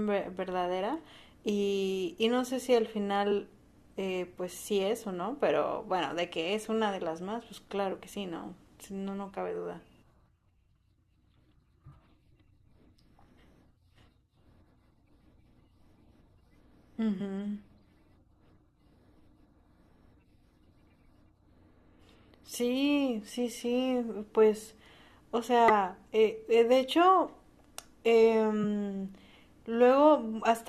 ve- verdadera. Y, y no sé si al final eh, pues sí eso, ¿no? Pero bueno, de que es una de las más, pues claro que sí, ¿no? Sí, No, no cabe duda. Ujú. Sí, sí, sí, pues, o sea, eh, eh, de hecho, Em, luego, hasta